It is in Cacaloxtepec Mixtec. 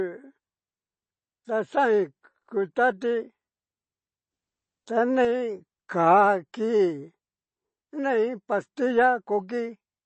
ta xain kutati ta nei ká ki nei pastilla,´koki